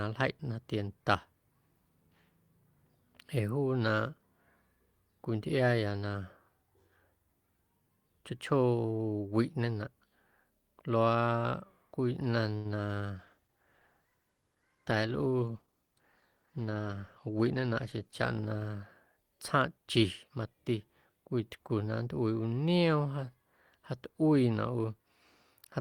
nljeiꞌ na tienda ee juunaꞌ cwintꞌiaayâ na chjoo chjoo wiꞌñenaꞌ luaaꞌ cwii ꞌnaⁿ na nnda̱a̱ nlꞌuu na wiꞌñenaꞌ xjeⁿchaꞌna tsjaaⁿꞌchi mati cwii tycu na nntꞌuii ꞌu nioom wjaa jaatꞌuiinaꞌ ꞌu